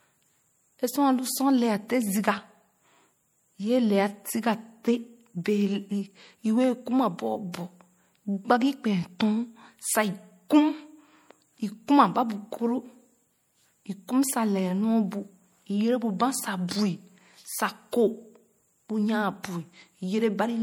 ee sor a lu sor lè a tèn suga ee yɛ lɛa suga tèn bee ii i wɛɛ kum aborbor gbog i kpēē tòn sa i kum ee kuma ba bu koroh i kum sa lɛɛ nɔ̃r bu i yɛrɛ bu bani sa bui sa kɔɔ bu nya-a bua iyɛrɛ Bani